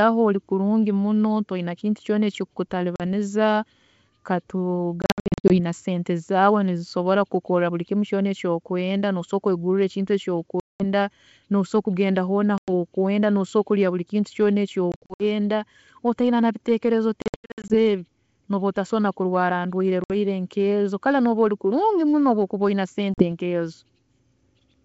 ori kurungi muno, toyina kintu kyoona ekiri kukutaribaniza, katugambe nti oyina sente zaawe nizisobola kukukoorra buli kintu kyoona eki orikwenda, nosobola kugula ekintu kyoona eki okwenda, nosobola kugenda ahantu hoona ahokwenda, nosobola kurya buri kintu kyoona eki okwenda, otaina nabiteekerezo teekerezo nkeebi, nooba otasobola kurwaara nendwaara nkezo, kare nooba ori kurungi muno obu okuba oyina sente nkezo